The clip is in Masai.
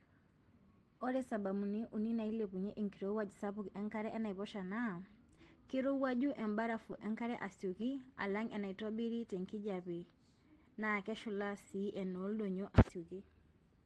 Ore sababuni uni nailepunye enkirowuaj sapuk enkare enaiposha naa:keirowuaju embarafu enkare asioki alang enaitobiri tenkijiepe naa keshola sii enooldonyio asioki.